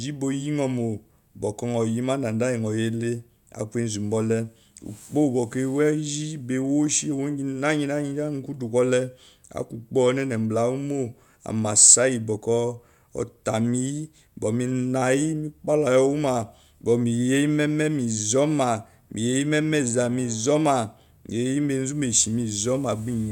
nji ba oyi nyo mo bokou nyo yi madada yi bokou nyo yile ukpo wu bokou ewoeji ewo oshi ngignana mo kudukole ukpo unene mbalawumo amasayi utameyi bokour ime menayima meraiyi bu meyenyi meme izoma me yeyi menba izami izoma meyeyi me zumbeshi me izoma